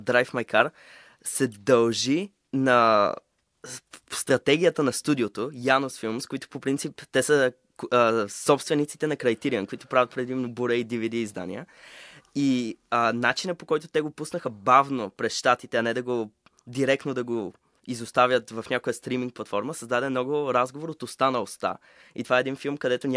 Drive My Car се дължи на стратегията на студиото, Янос Филмс, които по принцип те са а, собствениците на Criterion, които правят предимно буре и DVD издания. И а, начина по който те го пуснаха бавно през щатите, а не да го директно да го изоставят в някоя стриминг платформа, създаде много разговор от уста на уста. И това е един филм, където